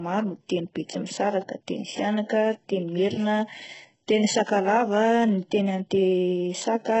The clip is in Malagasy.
maro teny betsimisaraka, teny sihanaka ,teny merina, ny teny sakalava, ny teny antesaka